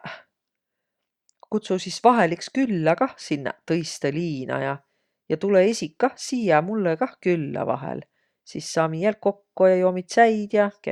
Kutsuq sis vahel küllä kah sinnäq tõistõ liina ja, ja tulõq esiq kah siiäq mullõ kah küllä vahel. Sis saamiq jälq kokko ja joomiq tsäid ja